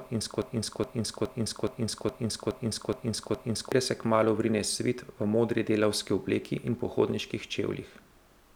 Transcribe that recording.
katere se kmalu vrine Svit v modri delavski obleki in pohodniških čevljih.